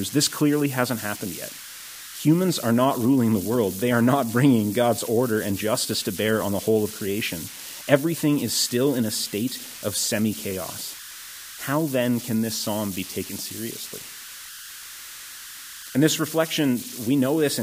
this clearly hasn't happened yet. Humans are not ruling the world. They are not bringing God's order and justice to bear on the whole of creation. Everything is still in a state of semi chaos. How then can this psalm be taken seriously? And this reflection, we know this